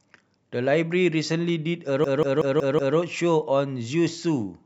the library recently did a roadshow on Zhu Xu